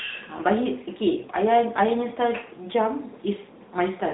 ah but he okay ayah ayahnya stail jam is my style